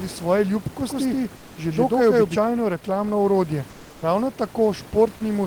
svoje ljubkosti že dokaj običajno reklamno orodje, ravno tako športni